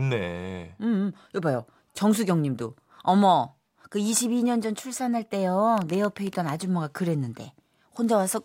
있네. 음, 음, 여봐요. 정수경 님도 어머. 그 22년 전 출산할 때요. 내 옆에 있던 아줌마가 그랬는데 혼자 와서